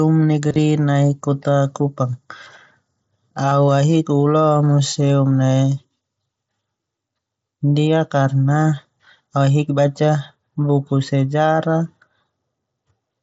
negeri nai kota Kupang au ahik lo museum ndia karena au ahik baca buku sejarah